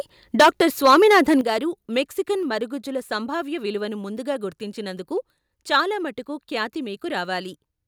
Doctor Swaminathan గారు, Mexican మరుగుజ్జుల సంభావ్య విలువను ముందుగా గుర్తించినందుకు చాలా మటుకు ఖ్యాతి మీకు రావాలి.